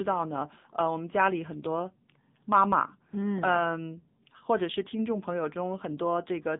道呢，呃，我们家里很多妈妈，嗯嗯。或者是听众朋友中很多这个